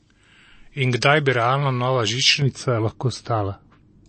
In kdaj bi realno nova žičnica lahko stala?